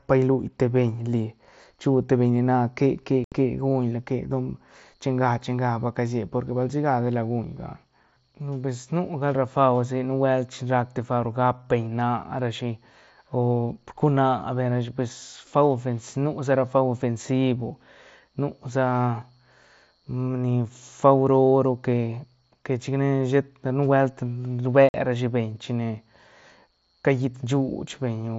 pa lui te beñ li chu te beñ ni na que- que- que guñla que don chenga- chenga ba ca sieila porque bal siga di la guñ gan pues nu gal ra fau nubuelt chin racte fau gap beñ na rashi o rcu na beñ rashi pues fau ofen si nusa ra fau ofen sibo nu sa fau roo ru que- que chicne she nubuelt rbe rashi beñ chine ca lliit shuuch beñ o